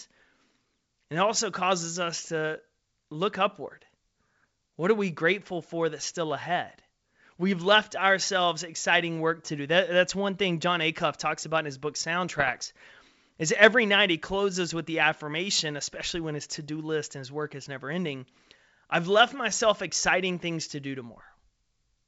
And it also causes us to look upward. What are we grateful for that's still ahead? We've left ourselves exciting work to do. That, that's one thing Jon Acuff talks about in his book Soundtracks, is every night he closes with the affirmation, especially when his to do list and his work is never ending. I've left myself exciting things to do tomorrow.